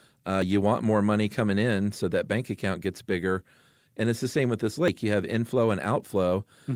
Uh, you want more money coming in, so that bank account gets bigger. And it's the same with this lake. You have inflow and outflow,